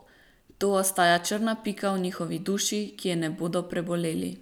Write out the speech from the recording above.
To ostaja črna pika v njihovi duši, ki je ne bodo preboleli.